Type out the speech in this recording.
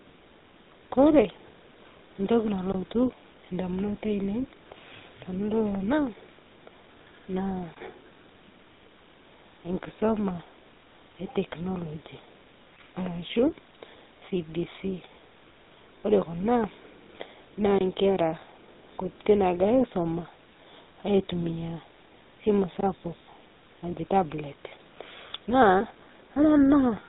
Kore ntoki nalotu ndamunot ainen tanadol anaa naa enkisoma eteknologi arashu cbc kore kuna naa nkera kutii nagira aisoma aitumia simu sapuk najii tablet, naa ore anaa